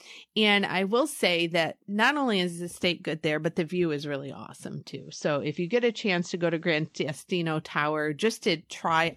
And I will say that not only is the steak good there, but the view is really awesome too. So if you get a chance to go to Gran Destino Tower just to try